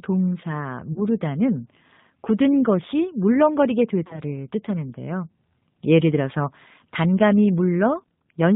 동사 무르다는 굳은 것이 물렁거리게 되다를 뜻하는데요. 예를 들어서 단감이 물러